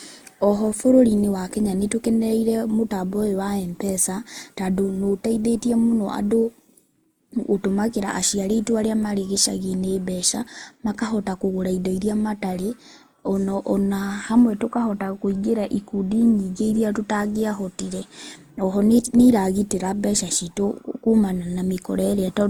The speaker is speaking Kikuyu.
Oho bũrũri-inĩ nĩtũkenereire mũbambo ũyũ wa mpesa, tondũ nĩiteithĩtie mũno andũ gũtũmagĩra aciari aitũ arĩa marĩ gĩcagi-inĩ mbeca makahota kũgũra indo iria matarĩ ona ona hamwe tũkahota kũingĩra ikundi nyingĩ iria tũtangĩahotire. Oho nĩ nĩiragitĩra mbeca citu kũũmana na mĩkora ĩrĩa tondũ